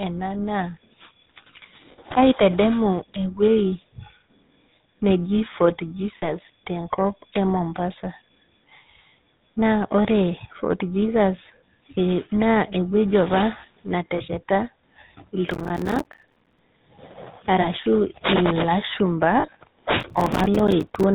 ena naa, kaitadamu ewoji neji Fort Jesus tenkop e Mombasa. Naa wore fort Jesus naa ewoji apa netesheta iltunganak, arashu ilashumba, opa laeotuo